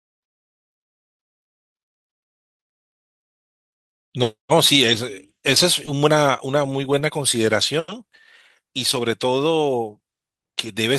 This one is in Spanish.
No, no, sí, es, esa es una, una muy buena consideración y sobre todo que debe